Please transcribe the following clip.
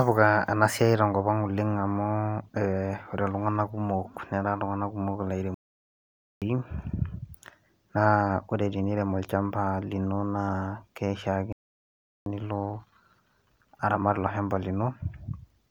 etasapuka ena siai oleng tenkop ang' amu ore iltunganak kumok, netaa iltunganak kumok ilairemok, naa ore tenirem olchampa, naa keishaakino nilo, aramat ilo shampa lino.